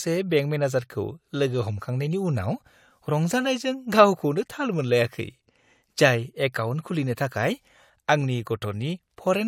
bank मेनेजारखौ लोगो हमखांनायनि उनाव रंजानायजों गावखौनो थाल मोनलायाखै, जाय एकाउन्ट खुलिनो थाखाय आंनि गथ'नि फरेन